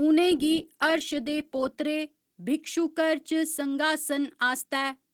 उ'नेंगी हर्श दे पोतरे भिक्षुकर च संघासन आस्तै